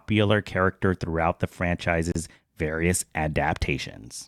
popular character throughout the franchise's various adaptations.